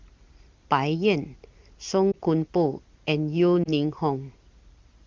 Bai Yan Song Koon Poh and Yeo Ning Hong